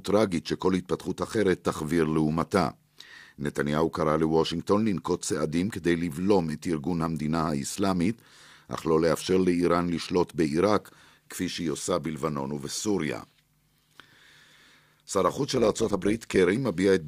טראגית שכל התפתחות אחרת תחוויר לעומתה. נתניהו קרא לוושינגטון לנקוט צעדים כדי לבלום את ארגון המדינה האסלאמית, אך לא לאפשר לאיראן לשלוט בעיראק, כפי שהיא עושה בלבנון ובסוריה. שר החוץ של ארצות הברית, קרי, מביע את